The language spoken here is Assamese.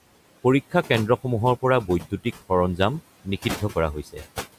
পৰীক্ষা কেন্দ্ৰসমূহৰ পৰা বৈদ্যুতিক সৰঞ্জাম নিষিদ্ধ কৰা হৈছে।